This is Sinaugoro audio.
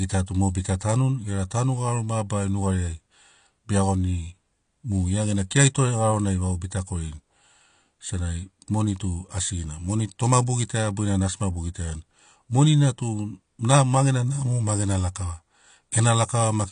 Gita tu mo bita tanuni gera tanu garori mabarari nugariai mu gia gena kiragitore garonai bita korini. Senagi moni tu asigina moni tu toma bo gitaia boinani tu asi ma bogitaiani. Moni na tu namo ma gena namo ma gena lakava gena lakava maki